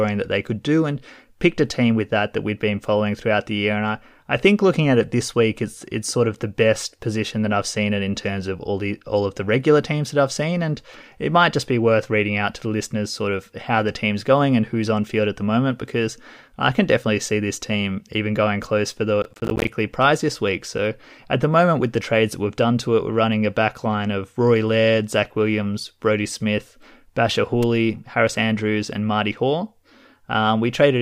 that they could do and picked a team with that that we'd been following throughout the year. And I, I think looking at it this week, it's it's sort of the best position that I've seen it in terms of all the all of the regular teams that I've seen, and it might just be worth reading out to the listeners sort of how the team's going and who's on field at the moment because I can definitely see this team even going close for the for the weekly prize this week. So at the moment, with the trades that we've done to it, we're running a back line of Roy Laird, Zach Williams, Brodie Smith, Bachar Houli, Harris Andrews, and Marty Hore. Um, we traded